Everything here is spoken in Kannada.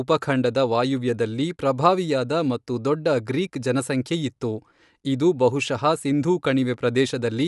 ಉಪಖಂಡದ ವಾಯುವ್ಯದಲ್ಲಿ ಪ್ರಭಾವಿಯಾದ ಮತ್ತು ದೊಡ್ಡ ಗ್ರೀಕ್ ಜನಸಂಖ್ಯೆಯಿತ್ತು, ಇದು ಬಹುಶಃ ಸಿಂಧೂ ಕಣಿವೆ ಪ್ರದೇಶದಲ್ಲಿ